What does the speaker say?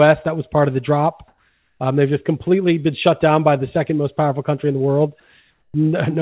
US. That was part of the drop. Um, they've just completely been shut down by the second most powerful country in the world. No, no